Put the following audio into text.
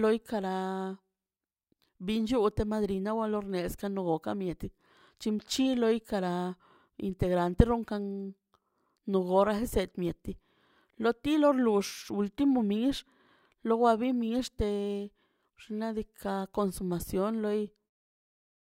loikala bin chut madrina walor neska noboka mieti chinchi kara intengrantə ronkan no gorra set mieti loti lox loti momix loba mix te xnaꞌ deka consumacion lo lux fiesta